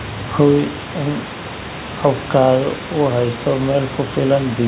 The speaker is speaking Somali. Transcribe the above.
Hubi in coobkaaga uu haysto meel ku filan